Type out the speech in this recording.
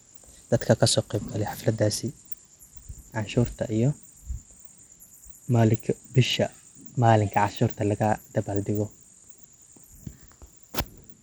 dadka kasoo qeebgalay xafladasi canshuurta iyo maalinka bisha malinka canshuurta laga dabaaldago.